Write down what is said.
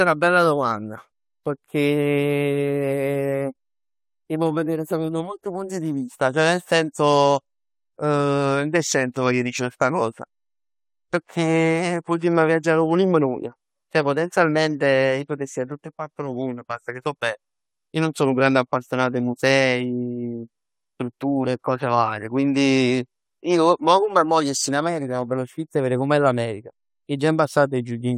è 'na bella domanda. Pecchè si può vedere secondo molti punti di vista. Cioè nel senso. In che senso vogl dicere sta cosa. Pecchè putimm viaggià arò putimm nuje. Ceh potenzialmente ij putess ji 'a tutt 'e part d' 'o munn, basta che so belle. Ij nun so nu grande appassionat 'e musei, strutture e cose varie, quindi. Ij maje comm 'e mo jess in America, ma p' nu sfizio 'e verè comm è l'America. Ij già in passatto aggio jut in